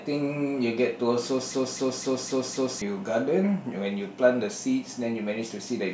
think you'll get to also see you garden when you plant the seeds then you manage to see that it